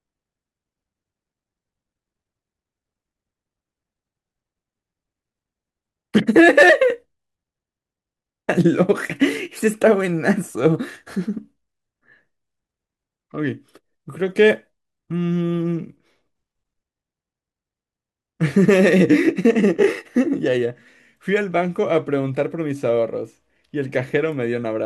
Aloha. Ese está buenazo. Ok. yo Creo que. mm, Ya, ya. Fui al banco a preguntar por mis ahorros. Y el cajero me dio un